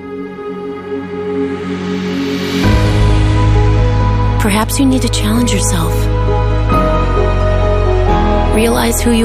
Perhaps you need to challenge yourself. Realize who you